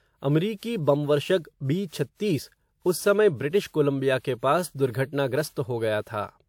अमरीकी बमवर्षक बी छत्तीस, उस समय ब्रिटिश कोलंबिया के पास दुर्घटनाग्रस्त हो गया था.